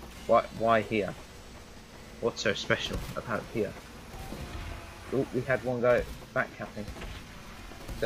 Why, why here? What's so special about here? Oh, we had one go backcapping. They're